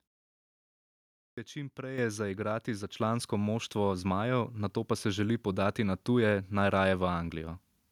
je čim preje zaigrati za člansko moštvo zmajev, nato pa se želi podati na tuje, najraje v Anglijo.